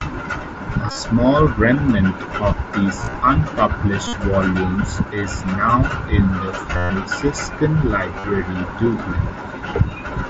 A small remnant of these unpublished volumes is now in the Franciscan Library, Dublin.